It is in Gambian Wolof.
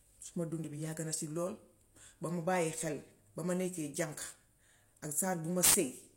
Suma dundu bi yàgga na si lool bam bàyyee xel, ba ma nekkee jànq ak genre bi ma sëy